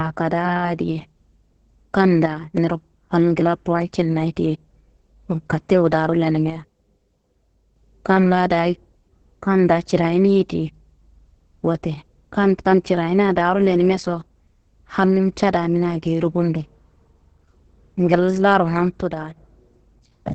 a kadaa diye, kamnda niro hal ngla bowoncinna ye geyi. Ninkatingu daro lenima kam laayi dayi kam da cirayiniye diye. Wette kam kam cirayina daro lenimaso hal ca damina geyiro bundo ngillaro namtu da